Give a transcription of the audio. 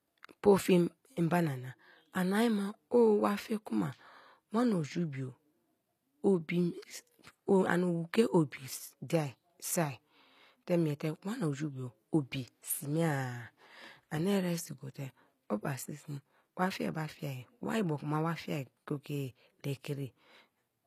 poo fi mbana na ani ma o fie kuma wana oju bio obi ani owu ke obi dee sua te miete wana oju bio obi sme a ani eresi gote o pasisi wa fii ba wa ibioku ma wafii go go-e le kri.